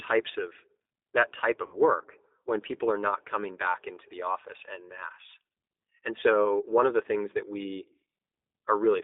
types of that type of work when people are not coming back into the office en masse. And so one of the things that we are really